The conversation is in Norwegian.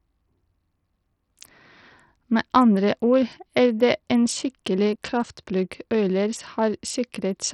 Med andre ord er det en skikkelig kraftplugg Oilers har sikret